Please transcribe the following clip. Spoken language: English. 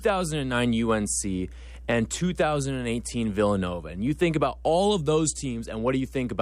2009 UNC, and 2018 Villanova. And you think about all of those teams, and what do you think